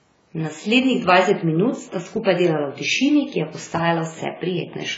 Naslednjih dvajset minut sta skupaj delala v tišini, ki je postajala vse prijetnejša.